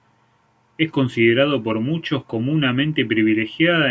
Es considerado por muchos como una mente privilegiada